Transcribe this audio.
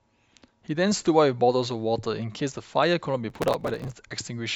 he then stood by with bottles of water in case the fire could not be put out by the extinguisher